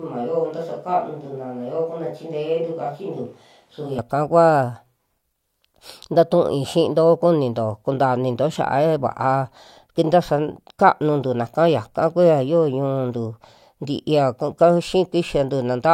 nima yoo tasa kantu'na na yoo kuna chintentu kachintu su yaka kua ntatuui xiinto kuninto kunta ininto xia'a ya vaa kin- tasa kanuntuna'ka yaka kua yio ñu'untu tiiya ku- ka xii kixantu naa